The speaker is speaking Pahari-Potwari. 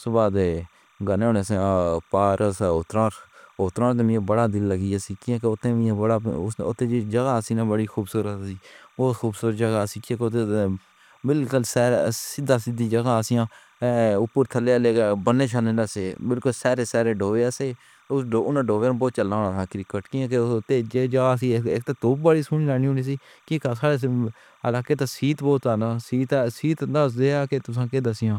دے بعد گانا پار سی، اتراں اتراں بڑا دل لگیا سی۔ اتراں بڑا اچھی جگہ سی، سینہ بڑا خوبصورت تے چنگا ٹھکانہ سی۔ بالکل سیدھی سیدھی جگہ تے، اوپر نہ بنن نال ملک دے سارے ڈب جاندے نیں، انہیں ڈبن دے لیے بہت چلنا پیندا سی۔ کرکٹ دے تیج جا سی، اک تاں بڑی ہونی ہونی سی، گزریا علاقہ سی، سیٹ بوتان، سیٹ سیٹ دے ہی سی، جیویں ہم آکھدے نیں۔